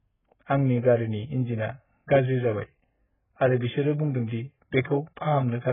आंनि गारिनि इन्जिनआ गाज्रि जाबाय आरो बिसोरो बुंदों दि बेखौ फाहामनो